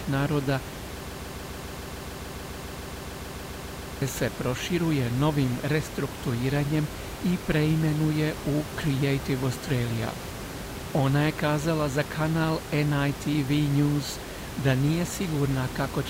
naroda se proširuje novim restrukturiranjem i preimenuje u Creative Australia. Ona je kazala za kanal NITV News da nije sigurna kako